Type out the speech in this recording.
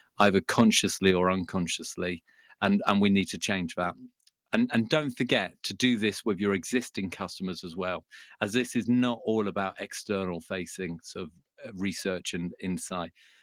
either consciously or unconsciously, and, and we need to change that. And, and don't forget to do this with your existing customers as well, as this is not all about external facing sort of research and insight.